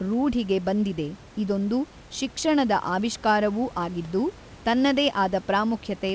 ರುಢಿಗೆ ಬಂದಿದೆ ಇದೊಂದು ಶಿಕ್ಷಣದ ಆವಿಷ್ಕಾರವೂ ಆಗಿದ್ದು ತನ್ನದೆ ಆದ ಪ್ರಾಮುಖ್ಯತೆ